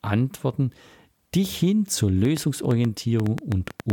Antworten dich hin zur Lösungsorientierung und